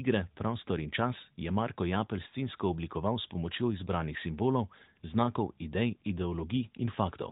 igre, prostor in čas, je Marko Japelj scensko oblikoval s pomočjo izbranih simbolov, znakov, idej, ideologij in faktov.